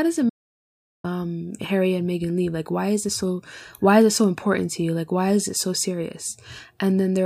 does it um, Harry and Meghan leave? Like, why is this so? Why is it so important to you? Like, why is it so serious? And then they're